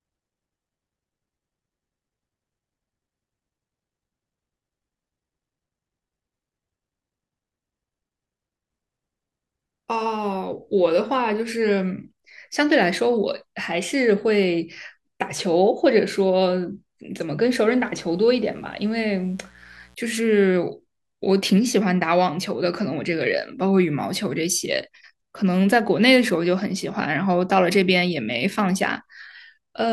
哦，我的话就是相对来说，我还是会打球，或者说怎么跟熟人打球多一点吧，因为就是我挺喜欢打网球的，可能我这个人，包括羽毛球这些，可能在国内的时候就很喜欢，然后到了这边也没放下。